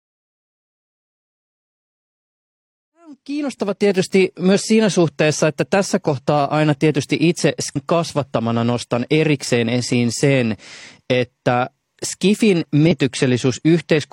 tarinoita esimerkiksi, jotka kertoo siitä. Tämä on kiinnostava tietysti myös siinä suhteessa, että tässä kohtaa aina tietysti itse Skifin kasvattamana nostan erikseen esiin sen, että Skifin merkityksellisyys